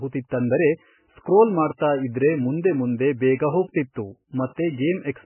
ಮಾಡಬಹುದಿತ್ತಂದರೆ scroll ಮಾಡ್ತಾ ಇದ್ರೆ ಮುಂದೆ ಮುಂದೆ ಬೇಗ ಹೋಗ್ತಿತ್ತು ಮತ್ತೆ ಗೇಮ್